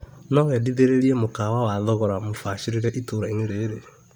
No wendithĩrĩrie mũkawa wa thogora mũbacĩrĩre itũra-inĩ rĩrĩ?